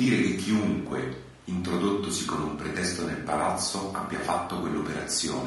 dire che chiunque, introdottosi con un pretesto nel palazzo, abbia fatto quell'operazione.